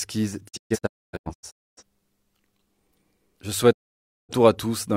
exquise tire sa révérence. Je souhaite retour à tous dans